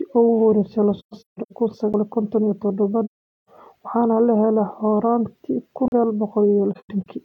ugu horreysay la soo saaray kuun sagal boqool kontoon iyo todobadii, waxaana la helay horraantii kuun sagaal boqool iyo lixdan-kii.